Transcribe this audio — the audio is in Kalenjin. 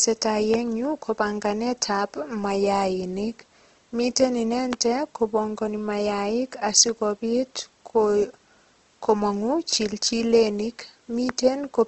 teseta eng yu ko panganetab mayainik. Miten inendet kopongoni mayaik asigopit komongu chilchilenik. Miten